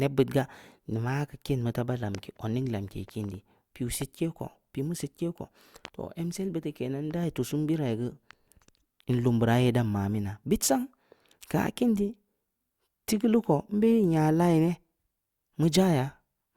neb bud ga, maa keu ken mu ta, ba lamke, ba odning lamke kin dii. Mu piuu sidke ko, pii mu sidke ko, toh! Emsel bud di kenan. Ndai tusu nbirai geu, in lum beura ye dan maaminnaa. Bid sang, keu aa kin di, tigeulu ko nbe ii nyaa laayi ne, mu ja yaa,